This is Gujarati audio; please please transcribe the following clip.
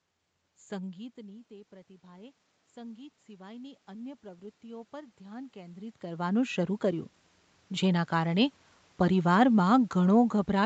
સંગીતની તે પ્રતિભાએ સંગીત સિવાયની અન્ય પ્રવૃત્તિઓ પર ધ્યાન કેન્દ્રિત કરવાનું શરૂ કર્યું જેના કારણે પરિવારમાં ઘણો ગભરાટ